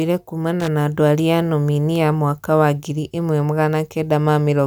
kumana na dwari ya nominia mwaka wa ngiri imwe na magana kenda na mĩrongo